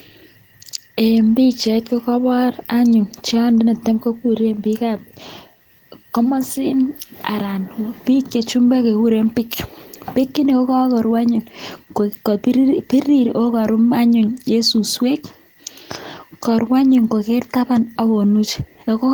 Eng pichait kokebar anyuun tiony netam kokureen piik ngurueeet kasheeeo nguny ako